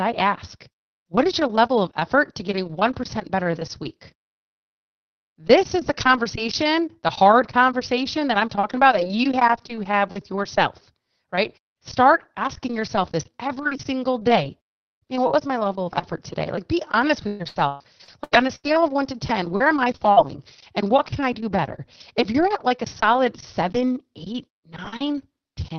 I ask, what is your level of effort to getting 1% better this week? This is the conversation, the hard conversation that I'm talking about that you have to have with yourself, right? Start asking yourself this every single day. Man, what was my level of effort today? Like, be honest with yourself. Like, on a scale of one to 10, where am I falling and what can I do better? If you're at like a solid seven, eight, nine,